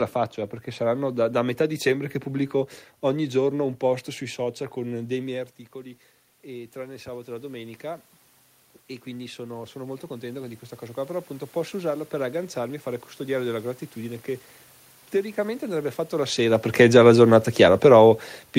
la faccio eh, perché saranno da, da metà dicembre che pubblico ogni giorno un post sui social con dei miei articoli e tranne il sabato e la domenica e quindi sono, sono, molto contento di questa cosa qua, però appunto posso usarlo per agganciarmi e fare custodiare della gratitudine che teoricamente andrebbe fatto la sera perché è già la giornata chiara, però